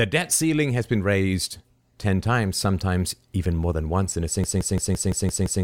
debt ceiling has been raised 10 times, sometimes even more than once in a single